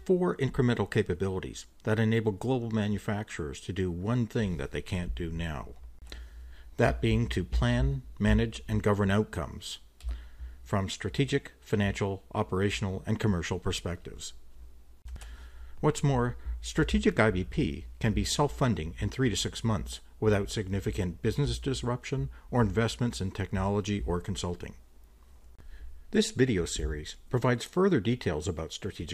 four incremental capabilities that enable global manufacturers to do one thing that they can't do now. That being to plan, manage, and govern outcomes from strategic, financial, operational, and commercial perspectives. What's more, strategic IBP can be self funding in three to six months without significant business disruption or investments in technology or consulting. This video series provides further details about Strategic